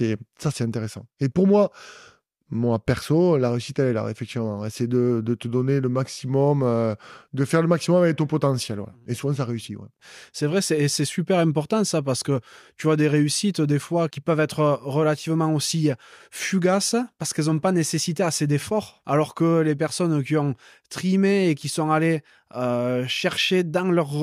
c'est, ça, c'est intéressant. Et pour moi, moi perso, la réussite elle est là, effectivement. C'est de, te donner le maximum, euh, de faire le maximum avec ton potentiel. Et souvent ça réussit. C'est vrai, c'est, c'est super important ça, parce que tu vois des réussites des fois qui peuvent être euh, relativement aussi fugaces, parce qu'elles n'ont pas nécessité assez d'efforts, alors que les personnes qui ont trimé et qui sont allées euh, chercher dans, leur,